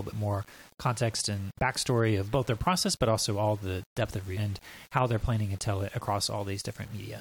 bit more context and backstory of both their process, but also all the depth of research and how they're planning to tell it across all these different media.